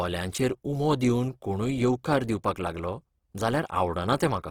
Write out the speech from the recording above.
पोल्यांचेर उमो दिवन कोणूय येवकार दिवपाक लागलो जाल्यार आवडना तें म्हाका.